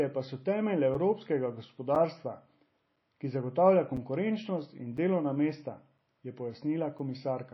pa so temelj evropskega gospodarstva, ki zagotavlja konkurenčnost in delovna mesta, je pojasnila komisarka.